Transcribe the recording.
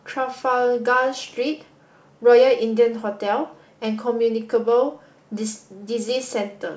Trafalgar Street Royal India Hotel and Communicable Disease Centre